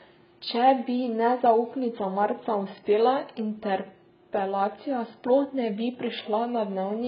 Če bi nezaupnica marca uspela, interpelacija sploh ne bi prišla na dnevni